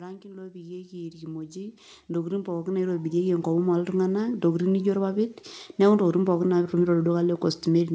irankin loopikieki ntokitin pookin naitobirieki enkomom ooltunganak. intokitin naijo ilpapit. neku ntokitin naa ketumi tolduka, le cosmetic ninche